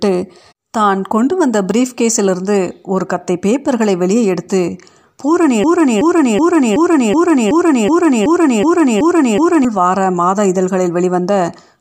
தான் கொண்டு வந்த பிரீஃப் கேஸிலிருந்து ஒரு கத்தை பேப்பர்களை வெளியே எடுத்து பூரணியிடம் வார மாத இதழ்களில் வெளிவந்த